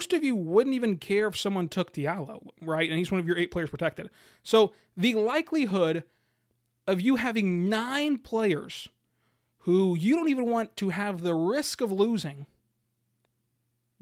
of you wouldn't even care if someone took Diallo, right? And he's one of your eight players protected. So the likelihood of you having nine players who you don't even want to have the risk of losing